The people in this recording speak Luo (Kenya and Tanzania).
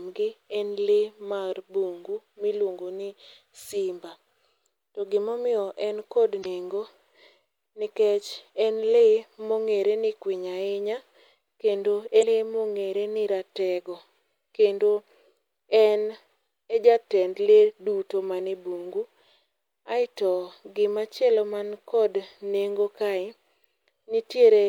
kuomgi en lee mar bungu miluongoni Simba. To gimo miyo en kod nengo nikech en lee mong'ere ni kwiny ahinya, kendo lee mong'ere ni ratego. Kendo en e jatend lee duto mane bungu. Aeto gi machielo man kod nengo kae, nitiere